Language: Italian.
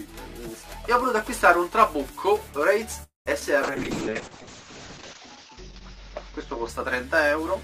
e ho voluto acquistare un trabocco Raids SR1000 questo costa 30 euro